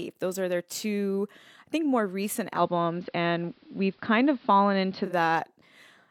Leaf. Those are their two, I think, more recent albums, and we've kind of fallen into that